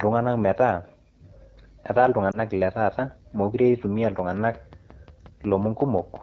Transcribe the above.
ltunganak metaa etaa ltunganak letaa mekute